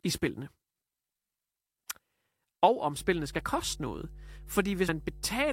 i spillene. Og om spillene skal koste noget. Fordi hvis man betaler